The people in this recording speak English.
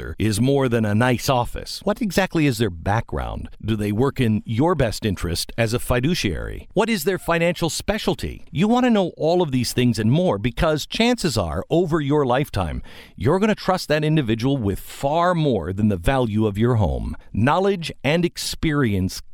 is more than a nice office. What exactly is their background? Do they work in your best interest as a fiduciary? What is their financial specialty? You want to know all of these things and more because chances are, over your lifetime, you're going to trust that individual with far more than the value of your home. Knowledge and experience